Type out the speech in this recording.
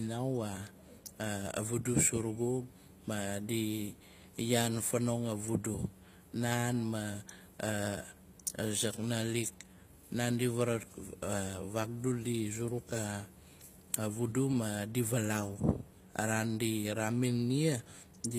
vinau a vudu zurugu". Madi yaan fanong a vudu. "Naan ma aza fnalik, naandi fakdul di zukruk a vudu maadi vaalaau". A raan di raamin nia